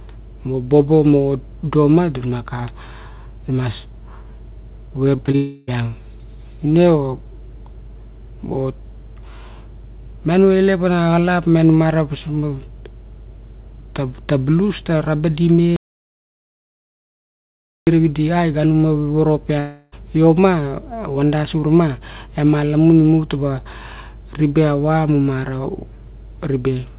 Mo bobo moxo do ma do ma do nang ka mas ve baling lang miang tabulus tarabadi vidi a gani mu vovoro opiang xo ma e vandas ure ma- e van das ure mae malamun mu ta ribe ava mu mara ribe